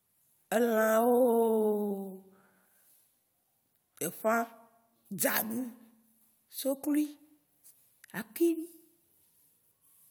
élãwoo éfã, dzaɖu, soklui, aki,